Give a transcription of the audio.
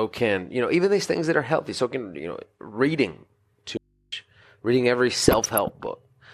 can you know even these things that are healthy. So can you know reading too much, reading every self help book